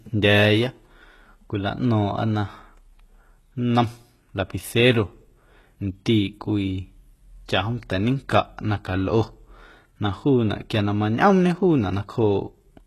ñejndya̱a̱ya cwilaꞌno̱o̱ⁿꞌa na nnom lapicero ndiiꞌ cwii chaꞌjom ta̱nincaꞌ na calꞌo na juunaꞌ quia na mañꞌoomñe juunaꞌ nacjooꞌ